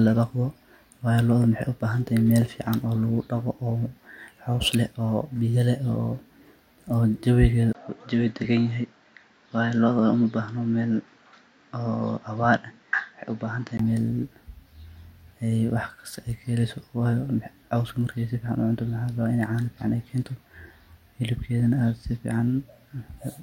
ladaqdo , wayo loda waxey u bahan tahay mel fican oo lagu daqo oo coows leh oo biya leh oo jawi dagan yahay, wayo loda umabahno mel awar eh , waxey u bahantahay mel oo ay wax kasto kahelesa oo wayo caska markey si fican u cunto waxa larawaa iney cano fican ay kento , hilibkedana si fican